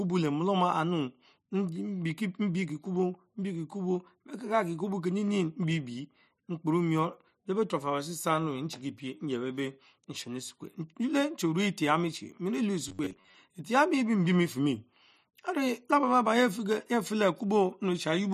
le mualum akhang 'mbie kiekubo, mbie kiekubo akaka kiekubo Kienin mbiebie mkporemon leben turoafal besiesaur nrueche Inchikipie nyesebe nohen. Esukuel, nchule nche tue éten jamie che wie lue Gsukuel, etch pamie ebimbin efemie, arue Cababa-laba Yafele Akuboon, meani cynoso